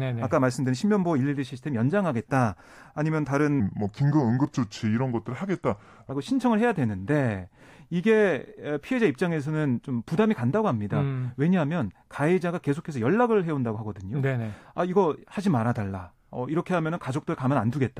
네네네. 아까 말씀드린 신변보호 112 시스템 연장하겠다. 아니면 다른 뭐 긴급 응급 조치 이런 것들을 하겠다라고 신청을 해야 되는데 이게 피해자 입장에서는 좀 부담이 간다고 합니다. 음. 왜냐하면 가해자가 계속해서 연락을 해온다고 하거든요. 네네. 아 이거 하지 말아 달라. 어, 이렇게 하면은 가족들 가면 안 두겠다.